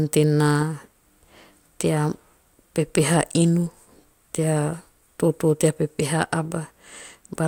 tenaa tea pepeha inu. tea totoo tea pepeha aba